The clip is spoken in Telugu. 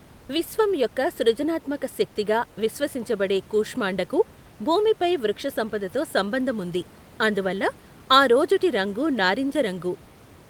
విశ్వం యొక్క సృజనాత్మక శక్తిగా విశ్వసించబడే కుష్మాండకు భూమిపై వృక్షసంపదతో సంబంధం ఉంది, అందువల్ల, ఆ రోజుటి రంగు నారింజ రంగు.